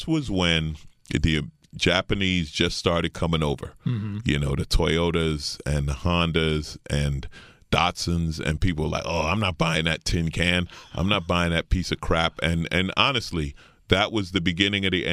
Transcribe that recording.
was when the Japanese just started coming over. Mm-hmm. You know, the Toyotas and the Hondas and Datsuns and people like, "Oh, I'm not buying that tin can. I'm not buying that piece of crap." And and honestly, that was the beginning of the